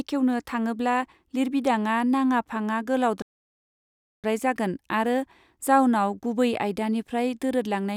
बेखेवनो थाङोब्ला लिरबिदाङा नांङा फांङा गोलावद्राय जागोन आरो जाउनाव गुवै आयदानिफ्राय दोरोदलांनायनिसो